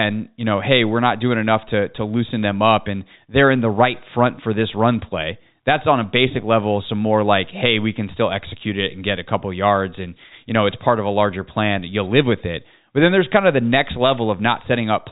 you know hey we're not doing enough to to loosen them up and they're in the right front for this run play that's on a basic level some more like hey we can still execute it and get a couple yards and you know it's part of a larger plan you'll live with it but then there's kind of the next level of not setting up